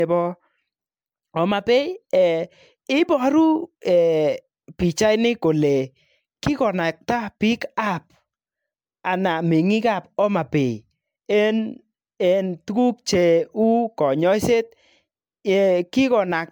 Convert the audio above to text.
nebo Homabay eeh iboru eeh pichaini kole kikonakta bikab anan mengikab Homabay eng tuguk cheu konyoiset eeh kikonakta